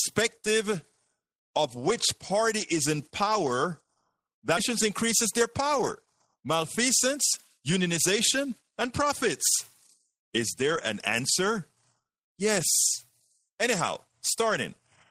irrespective of which party is in power that corporations increases their power malfeasance unionization and profits is there an answer yes anyhow starting